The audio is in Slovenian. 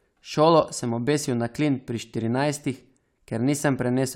Šolo sem obesil na klin pri štirinajstih, ker nisem prenesel